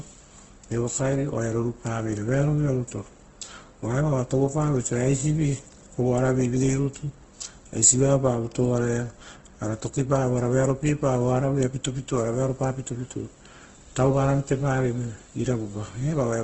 evokaeri oaia rorupaveira. Vearoura rutu ura eva oa tovo pavoi oisira eisivi avapape touaraia ora tokiparo ora vearopiepaoro oara vaia pitupitua ra vearopara. Tauva vate parevere riokora pa eva oaia.